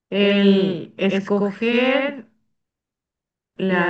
El escoger